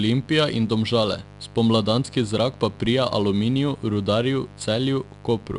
Olimpija in Domžale, spomladanski zrak pa prija Aluminiju, Rudarju, Celju, Kopru